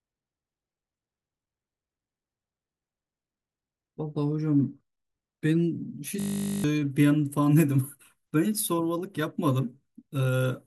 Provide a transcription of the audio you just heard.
Valla hocam ben hiç e, bir an falan dedim. Ben hiç sormalık yapmadım. E,